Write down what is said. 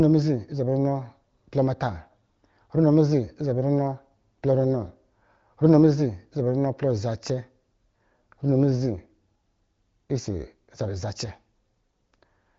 mizi ɔsɔ̄ zabɛ runɔ plɔ muta, runo mizi ɔsɔ̄ zabɛ runɔ plɔ runɔ, runo mizi ɔsɔ̄ zabɛ runɔ plɔ zacɛ, runo mizi ɔsɔ̄ zabɛ zacɛ,